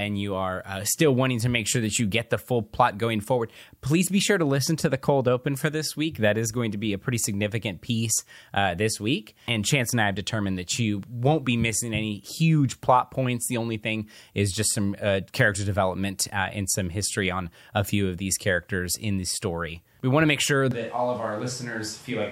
you are uh, still wanting to make sure that you get the full plot going forward, please be sure to listen to the cold open for this week. That is going to be a pretty significant piece uh, this week. And Chance and I have determined that you won't be missing any huge plot points. The only thing is just some uh, character development uh, and some history on a few of these characters in the story. We want to make sure that all of our listeners feel like